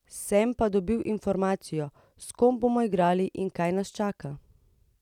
Sem pa dobil informacije, s kom bomo igrali in kaj nas čaka.